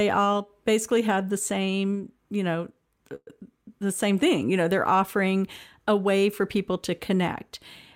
they all basically have the same you know, the same thing. You know, they're offering a way for people to connect.